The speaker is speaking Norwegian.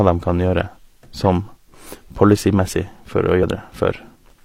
dem kan gjøre som policy-messig for å bedre for